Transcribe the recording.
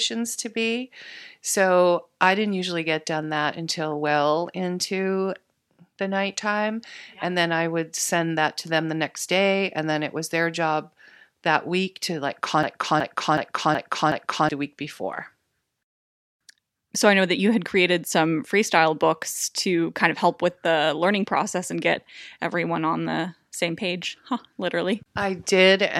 to be. So I didn't usually get done that until well into the nighttime. Yeah. And then I would send that to them the next day. And then it was their job that week to like the week before so I know that you had created some freestyle books to kind of help with the learning process and get everyone on the same page, huh, literally. I did.